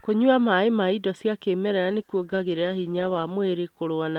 Kũnyua maĩ ma indo cia kĩmerera nĩ kũongagĩrĩra hinya wa mwĩrĩ kũrũa na